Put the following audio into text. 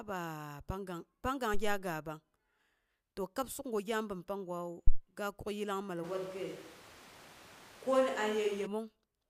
ba- pang kang gya gaabang. To kab suk gu gya bəm pangwawu, ga kuk yiltangmal watgaye koni anye yemong